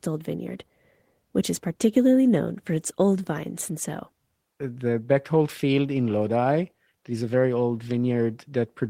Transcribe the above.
Vineyard, which is particularly known for its old vines and so. The Bechtold field in Lodi is a very old vineyard that